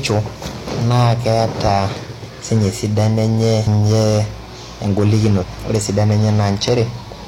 na keeta sinye esidano enye sinye engolikino ore esidano na nchere